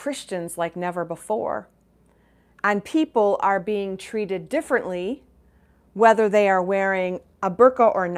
Christians like never before. And people are being treated differently whether they are wearing a burqa or